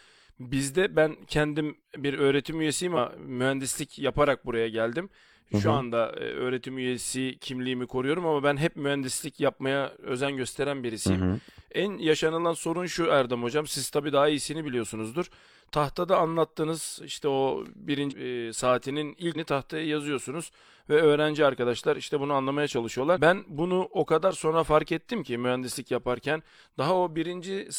Bizde ben kendim bir öğretim üyesiyim ama mühendislik yaparak buraya geldim. Şu Hı-hı. anda e, öğretim üyesi kimliğimi koruyorum ama ben hep mühendislik yapmaya özen gösteren birisiyim. Hı-hı. En yaşanılan sorun şu Erdem hocam. Siz tabii daha iyisini biliyorsunuzdur tahtada anlattığınız işte o birinci e, saatinin ilk tahtaya yazıyorsunuz ve öğrenci arkadaşlar işte bunu anlamaya çalışıyorlar. Ben bunu o kadar sonra fark ettim ki mühendislik yaparken daha o birinci